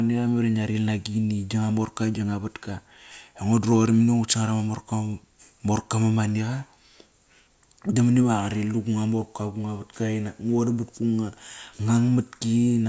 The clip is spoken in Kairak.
maniqa, memar nga ril nagini. Gi nga morka ginga vatka. Aingo di roqori money va ngut sangar ama morka ma maniqa, di money va ngu ril na gunga morka gunga vatka, inak ngu vodambat kunga ngangmatki